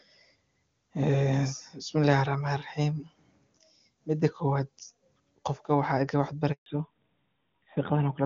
Qofka marka uu wax beerayo,